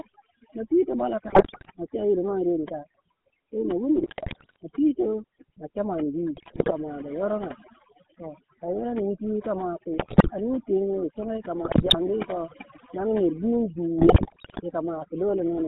ma pito bwalau ka ma choyir muan ren ka sei ma wuni ma pito, ma cha muondi yika mau ma ba yoronga toh koyoron yiti yika muasi a nu tenyou chongo yika mua jangi koh magu ner biminbiminyou yika muasi tagi ma